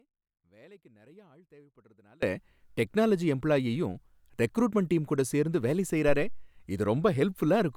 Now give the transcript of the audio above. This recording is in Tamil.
டெக்னாலஜி எம்ப்ளாயீயும் ரெக்ரூட்மெண்ட் டீம் கூட சேர்ந்து வேலை செய்யுறாரே, இது ரொம்ப ஹெல்ப்ஃபுல்லா